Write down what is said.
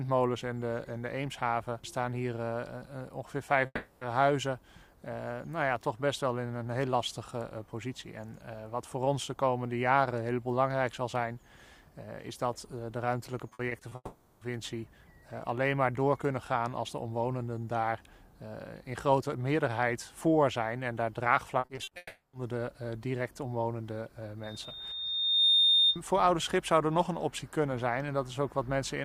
windmolens en de, en de Eemshaven staan hier ongeveer 50 huizen. nou ja, toch best wel in een heel lastige positie. En wat voor ons de komende jaren heel belangrijk zal zijn, is dat de ruimtelijke projecten provincie eh, alleen maar door kunnen gaan als de omwonenden daar eh, in grote meerderheid voor zijn. En daar draagvlak is onder de eh, direct omwonende mensen. Voor Ouderschip zou er nog een optie kunnen zijn, en dat is ook wat mensen in